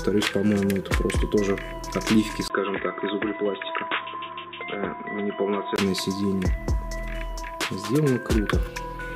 повторюсь, по-моему, это просто тоже отливки, скажем так, из углепластика. А э, неполноценное сиденье. Сделано круто.